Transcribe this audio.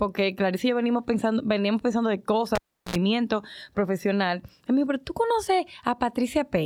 que Clarice y yo venimos pensando, veníamos pensando de cosas, crecimiento profesional. Y me pero tú conoces a Patricia